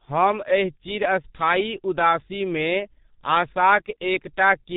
हम एहि चिरस्थायी उदासीमे आशाक एकटा